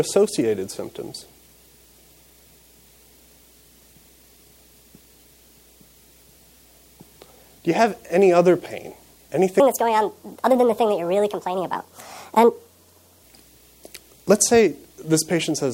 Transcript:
associated symptoms. you have any other pain, anything that's going on other than the thing that you're really complaining about. And let's say this patient says,